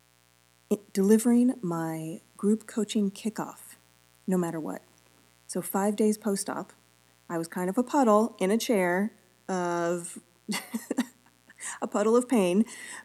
delivering my group coaching kickoff, no matter what. So, five days post op, I was kind of a puddle in a chair of a puddle of pain,